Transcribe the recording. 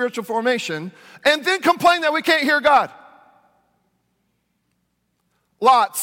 spiritual formation and then complain that we can't hear God? Lots.